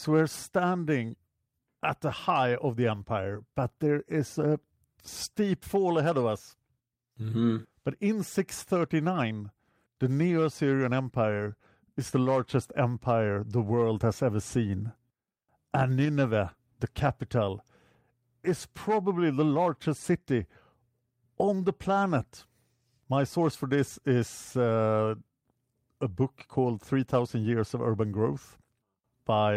So we're standing at the high of the empire, but there is a steep fall ahead of us. Mm-hmm. But in 639, the Neo Assyrian Empire is the largest empire the world has ever seen. And Nineveh, the capital, is probably the largest city on the planet. My source for this is uh, a book called 3000 Years of Urban Growth by